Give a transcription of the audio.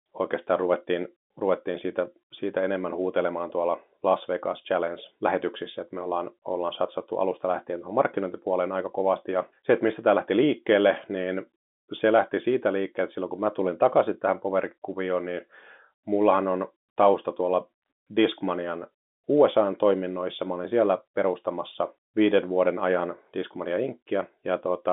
oikeastaan ruvettiin, ruvettiin siitä, siitä enemmän huutelemaan tuolla Las Vegas Challenge-lähetyksissä, että me ollaan, ollaan satsattu alusta lähtien tuohon markkinointipuoleen aika kovasti ja se, että mistä tämä lähti liikkeelle, niin se lähti siitä liikkeelle, että silloin kun mä tulin takaisin tähän power niin mullahan on tausta tuolla Discmanian USAn toiminnoissa. Mä olin siellä perustamassa viiden vuoden ajan Discmania Inkkiä, ja tota,